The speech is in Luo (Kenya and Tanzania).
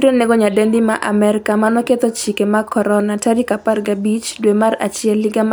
biro nego nyadendi ma Amerka manoketho chike mag Corona' 15 dwe mar achiel